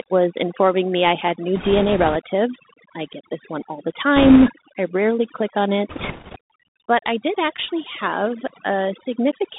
was informing me I had new DNA relatives. I get this one all the time. I rarely click on it. But I did actually have a significant